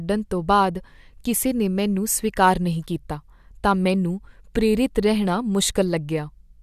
ਛੱਡਣ ਤੋਂ ਬਾਅਦ ਕਿਸੇ ਨੇ ਮੈਨੂੰ ਸਵੀਕਾਰ ਨਹੀਂ ਕੀਤਾ ਤਾਂ ਮੈਨੂੰ ਪ੍ਰੇਰਿਤ ਰਹਿਣਾ ਮੁਸ਼ਕਲ ਲੱਗਿਆ।